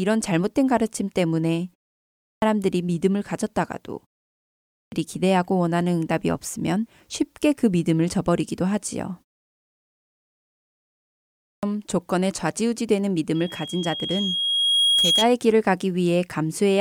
이런 잘못된 가르침 때문에 사람들이 믿음을 가졌다가도 기대하고 원하는 응답이 없으면 쉽게 그 믿음을 저버리기도 하지요. 이처럼 조건에 좌지우지되는 믿음을 가진 자들은 제자의 길을 가기 위해 감수해야